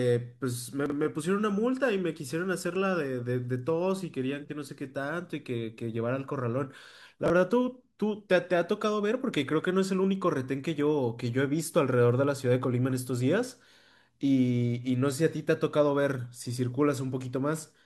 pues me, me pusieron una multa y me quisieron hacerla de, de, de tos y querían que no sé qué tanto y que, que llevara al corralón. La verdad, tú, tú te, te ha tocado ver, porque creo que no es el único retén que yo, que yo he visto alrededor de la ciudad de Colima en estos días. Y, y no sé si a ti te ha tocado ver, si circulas un poquito más,